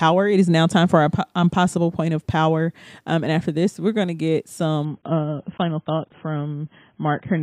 power it is now time for our impossible point of power um, and after this we're going to get some uh, final thoughts from mark